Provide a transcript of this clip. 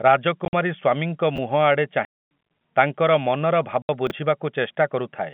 ରାଜକୁମାରୀ ସ୍ୱାମୀଙ୍କ ମୁହଁଆଡ଼େ ଚାହିଁ, ତାଙ୍କର ମନର ଭାବ ବୁଝିବାକୁ ଚେଷ୍ଟା କରୁଥାଏ ।